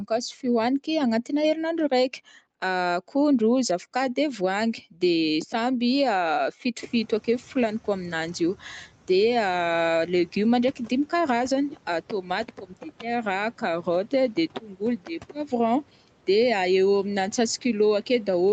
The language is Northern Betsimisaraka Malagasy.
voankazo fihoaniky agnatin'ny herin'andro raiky, akondro, zavoka de voangy, de samby fito fito akeo folaniko aminanjy io, de légumes ndraiky dimy karazany, tomate, pommes de terre a, carottes, de tongolo, de poivron, de eo ho eo amin'ny antsasa-kilô akeo daholo